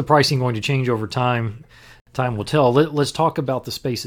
pricing going to change over time? Time will tell. Let, let's talk about the space